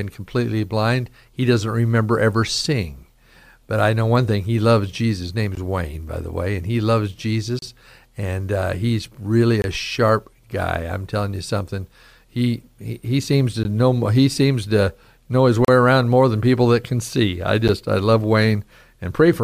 completely blind. He doesn't remember ever seeing. But I know one thing: he loves Jesus. His name's Wayne, by the way, and he loves Jesus, and uh, he's really a sharp guy. I'm telling you something. He, he he seems to know. He seems to know his way around more than people that can see. I just I love Wayne and pray for